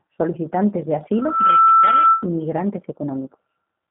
solicitantes de asilo, refugiados y migrantes económicos.